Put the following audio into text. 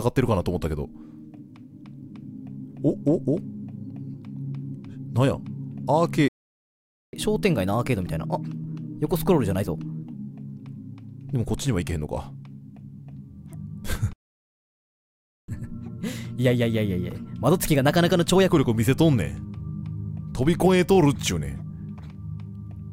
がってるかなと思ったけどおおおなんやアーケー商店街のアーケードみたいなあ横スクロールじゃないぞでもこっちには行けへんのか。いやいやいやいやいや、窓付きがなかなかの跳躍力を見せとんねん。飛び越えとるっちゅうねん。